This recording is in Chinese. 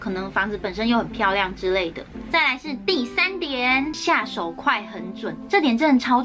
可能房子本身又很漂亮之类的。再来是第三点，下手快很准，这点真的超